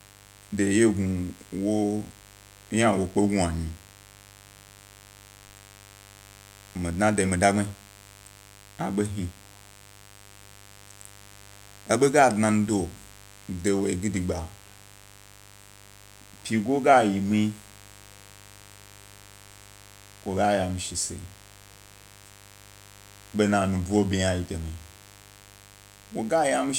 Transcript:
dye ye ynawo kpe gnanyi, mi dna de mi dagbma a ḃo hni, eḃo ga dna mi do de wo yi gidigba, pyigo ga yi mi, wo gay a mi shi se, ḃena nubo ḃmi yna a ḃe yi de mi, wo gay a mi